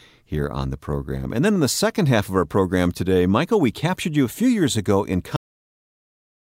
here on the program. And then in the second half of our program today, Michael, we captured you a few years ago in Waukegan,